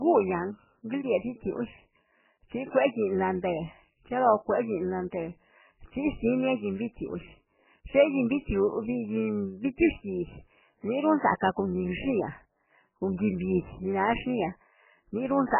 rguyan gliebitiꞌush chikweꞌ yinꞌnan lde chirakweꞌ yinꞌnan lde, chiꞌsiniꞌe yinꞌ bichiosh, xen yinꞌ bichiꞌu biyun bichushyill lerol saꞌkaꞌ kon yinꞌ xṉiꞌa, kon yinꞌ bill ninaꞌ xṉiꞌa, nirunsaꞌka'